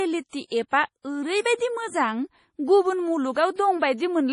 Reality एपआ ओरैबायदि मोजां! गुबुन मुलुगआव दं बायदि